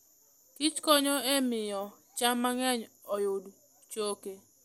kich konyo e miyo cham mang'eny oyud choke.